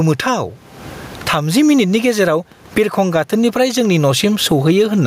गोमोथाव! 30 मिनिटनि गेजेराव बिरखं गाथोननिफ्राय जोंनि न'सिम सौहैयो होन्ना